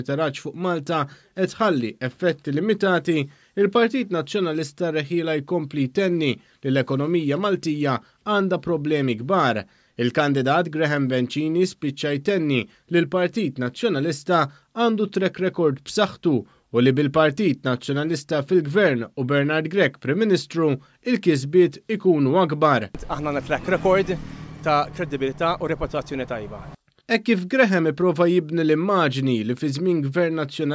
monitoraġġ fuq Malta qed tħalli effetti limitati, il-Partit Nazzjonalista reħila jkompli tenni li l-ekonomija Maltija għandha problemi kbar. Il-kandidat Graham Bencini spiċċa jtenni li l-Partit Nazzjonalista għandu trek rekord b'saħħtu u li bil-Partit Nazzjonalista fil-Gvern u Bernard Grek Prim-Ministru il-kisbiet ikunu akbar. Aħna na track record ta' kredibilità u reputazzjoni tajba. E kif Graham iprova jibni l-immaġni li fi żmien gvern